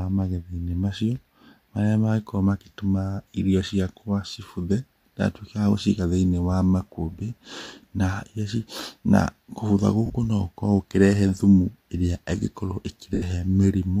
magetha-inĩ macio marĩa mangĩkorwo magĩtũma irio ciakwa cibuthe ndatuĩka wa gũciiga thĩinĩ wa makũmbĩ, na gũbutha gũkũ no gũkorwo gũkĩrehe thumu ĩrĩa ĩngĩkorwo ĩkĩrehe mĩrimũ